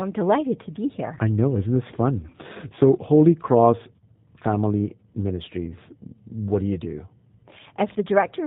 I'm delighted to be here. I know, isn't this fun? So, Holy Cross Family Ministries, what do you do? As the director